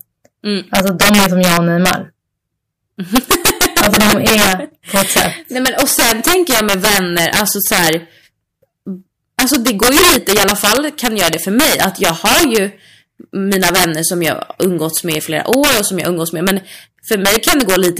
Mm. Alltså de är som jag och Neymar. alltså de är på ett sätt. Nej, men, och sen tänker jag med vänner, alltså så här, Alltså det går ju lite, i alla fall kan göra det för mig, att jag har ju mina vänner som jag umgåtts med i flera år och som jag umgås med. Men för mig kan det gå lite